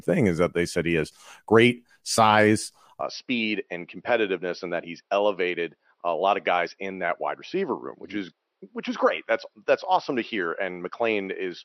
thing is that they said he has great size, uh, speed, and competitiveness, and that he's elevated a lot of guys in that wide receiver room, which mm-hmm. is which is great. That's that's awesome to hear. And McClain is